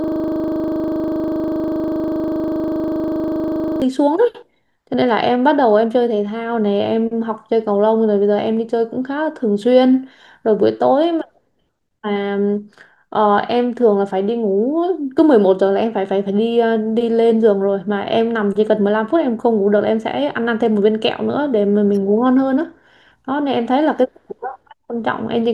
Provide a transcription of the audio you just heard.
đi xuống á. Cho nên là em bắt đầu em chơi thể thao này, em học chơi cầu lông rồi bây giờ em đi chơi cũng khá là thường xuyên. Rồi buổi tối mà mà, ờ, em thường là phải đi ngủ cứ 11 giờ là em phải phải phải đi ờ, đi lên giường rồi mà em nằm chỉ cần 15 phút em không ngủ được là em sẽ ăn ăn thêm một viên kẹo nữa để mà mình ngủ ngon hơn á. Đó nên em thấy là cái giấc ngủ rất quan trọng, em chỉ